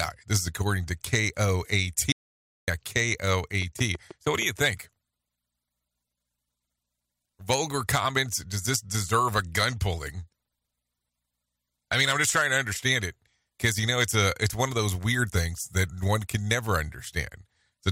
guy? This is according to KOAT. Yeah, KOAT. So what do you think? Vulgar comments, does this deserve a gun pulling? I mean, I'm just trying to understand it because you know it's a it's one of those weird things that one can never understand. So